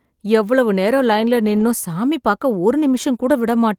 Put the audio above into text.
எவ்வளவு நேரம் லைன் நின்னு சாமி பார்க்க ஒரு நிமிஷம் கூட விட